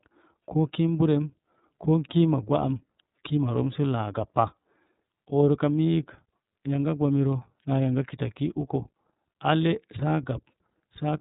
koo kiim burəm koo kiima gwa'am kiima ro̱o̱m sə zaa gaupa oruka miik yanga gbamirə na yanga kita ki uko a le’ sa a gau sə a